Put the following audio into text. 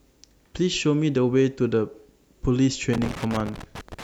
Please Show Me The Way to Police Training Command